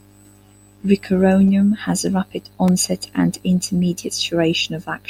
Rocuronium has a rapid onset and intermediate duration of